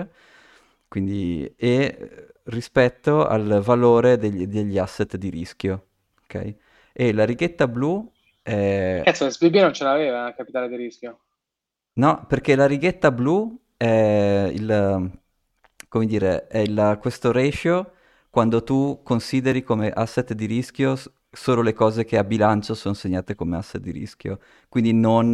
quindi, e eh, rispetto al valore degli, degli asset di rischio, ok? E la righetta blu è... Cazzo, SBB non ce l'aveva eh, capitale di rischio? No, perché la righetta blu è il come dire, è la, questo ratio quando tu consideri come asset di rischio solo le cose che a bilancio sono segnate come asset di rischio, quindi non